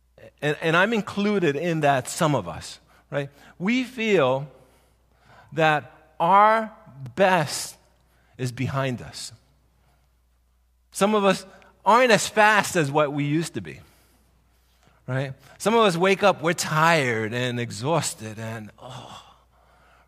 and, and I'm included in that some of us, right, we feel that our best is behind us. Some of us aren't as fast as what we used to be, right? Some of us wake up, we're tired and exhausted, and oh,